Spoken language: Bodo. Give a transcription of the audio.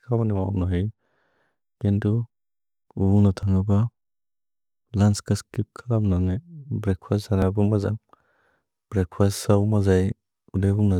खलम्